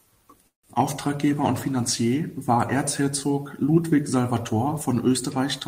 Auftraggeber und Finanzier war Erzherzog Ludwig Salvator von Österreich-Toskana.